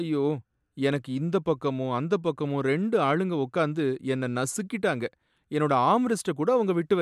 ஐயோ! எனக்கு இந்தப் பக்கமும் அந்தப் பக்கமும் ரெண்டு ஆளுங்க உக்காந்து என்ன நசுக்கிட்டாங்க, என்னோட ஆர்ம்ரெஸ்ட்ட கூட அவங்க விட்டு